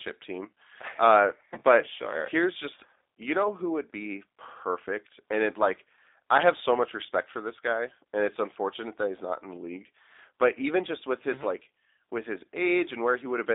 team? Uh, but sure. here's just you know who would be perfect, and it like I have so much respect for this guy, and it's unfortunate that he's not in the league. But even just with his mm-hmm. like with his age and where he would have been